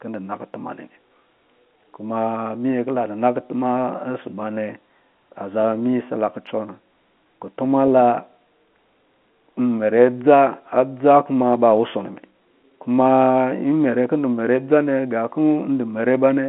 kɔ̄ nda na kutuma nnɛ kuma iniyɛ kɔ̄ la dɔ̄ na kutuma nsɔ ba nnɛ aza mmyɛ mimyɛ isala kucɔ na kutumala nmarɛ adza, adza kuma ba wusɔ nimɛ bɔ kuma imɛrc kɔ̄ ndɔ̄ mɛrɛ adza nnc kɔ̄ ndɔ mɛrɛ adza nnɛ gā kɔ̄ ndō mɛrɛ ba nnɛ